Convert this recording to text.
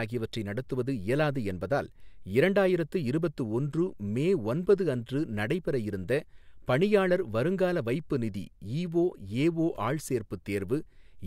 ஆகியவற்றை நடத்துவது இயலாது என்பதால், இரண்டாயிரத்து இருபத்து ஒன்று மே ஒன்பது அன்று நடைப்பெறயிருந்த பணியாளர் வருங்கால வைப்பு நிதி ஈஓ ஏஓ ஆள்சேர்ப்பு தேர்வு,